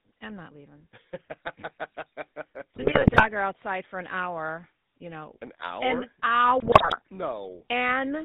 I'm not leaving. so me and the dog are outside for an hour, you know. An hour? An hour. No. An